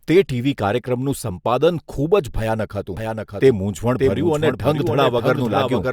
તે ટી.વી. કાર્યક્રમનું સંપાદન ખૂબ જ ભયાનક હતું. તે મૂંઝવણભર્યું અને ઢંગધડા વગરનું લાગ્યું.